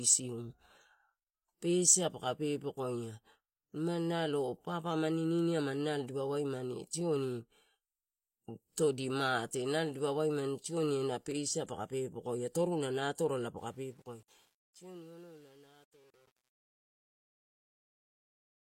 isiu, peis ai pa ka pepekoia. Imani naio papain, niniamani, nalo dipa waimani tioni, ito di mate nalo dipa waimani tioru ena pais ai, paka pepekoia toruna na atorola pa pepekoia. Tiom onou na atorola, ela, ela na kain tioniua,